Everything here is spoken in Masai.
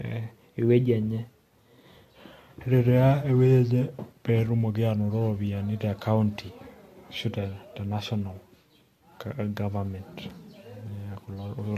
eweji enye pee etumoki aanoto ropiyiani tecounty ashu the national government lelo